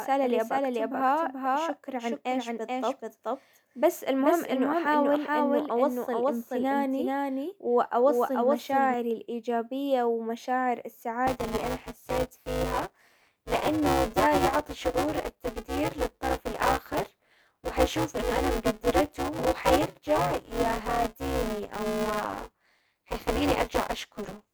الرسالة اللي ابغى اكتبها شكر عن ايش بالضبط، بس المهم انه احاول انه اوصل امتناني واوصل مشاعري الايجابية ومشاعر السعادة اللي انا حسيت فيها، لانه دا يعطي شعور التقدير للطرف الاخر، وحيشوف انه انا مقدرته وحيرجع يهاديني او حيخليني ارجع اشكره.